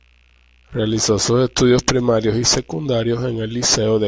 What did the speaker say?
Realizó sus estudios primarios y secundarios en el Liceo de